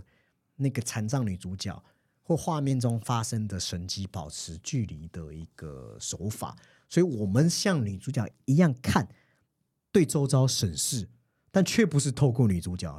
那个残障女主角或画面中发生的神机保持距离的一个手法。所以我们像女主角一样看，对周遭审视，但却不是透过女主角的